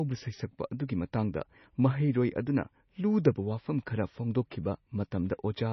ꯁꯩꯁꯛꯄ ꯑꯗꯨꯒꯤ ꯃꯇꯥꯡꯗ ꯃꯍꯩꯔꯣꯏ ꯑꯗꯨꯅ ꯂꯨꯗꯕ ꯋꯥꯐꯝ ꯈꯔ ꯐꯣꯡꯗꯣꯛꯈꯤꯕ ꯃꯇꯝꯗ ꯑꯣꯖꯥ